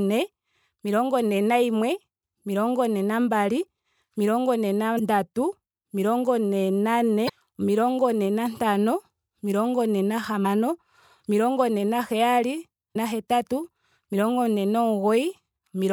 ne. omilongo ne nayimwe. omilongo ne nambali. omilongo ne na ndatu. omilongo ne na ne. omilongo ne nantano. omilongo ne nahamano. omilongo ne naheyali. nahetatu. omilongo ne nomugoyi.